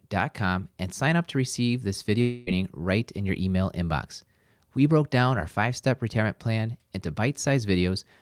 and sign up to receive this video training right in your email inbox. We broke down our 5-step retirement plan into bite-sized videos